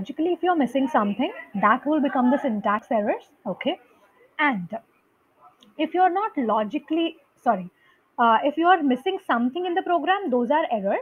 logically if you're missing something that will become the syntax errors okay and if you're not logically sorry uh, if you are missing something in the program those are errors